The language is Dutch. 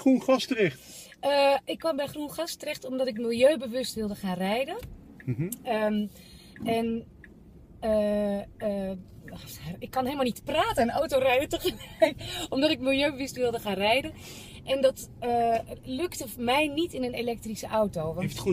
groen gas terecht? Eh, ik kwam bij groen gas terecht omdat ik milieubewust wilde gaan rijden. Mhm. Ehm, en eh, eh, ik kan helemaal niet praten en autorijden tegelijk, omdat ik milieubewust wilde gaan rijden. En dat lukte mij niet in een elektrische auto. Heeft het groene